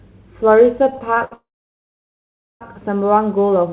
Florissa Park Sembawang God of